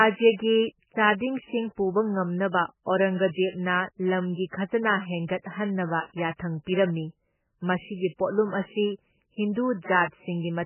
ꯔꯥꯖ꯭ꯌꯒꯤ ꯆꯥꯗꯤꯡꯁꯤꯡ ꯄꯨꯨꯕ ꯉꯝꯅꯕ ꯑꯧꯔꯪꯒꯖꯦꯕꯅ ꯂꯝꯒꯤ ꯈꯖꯅꯥ ꯍꯦꯟꯒꯠꯍꯟꯅꯕ ꯌꯥꯊꯪ ꯄꯤꯔꯝꯃꯤ꯫ ꯃꯁꯤꯒꯤ ꯄꯣꯠꯂꯨꯝ ꯑꯁꯤ ꯍꯤꯟꯗꯨ ꯖꯥꯠꯁꯤꯡꯒꯤ